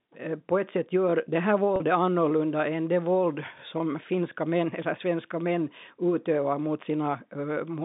Eh, på ett sätt gör det här våldet annorlunda än det våld som finska män eller svenska män utövar mot sina, eh, mot